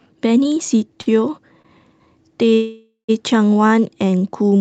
Benny Se Teo Teh Cheang Wan and Koh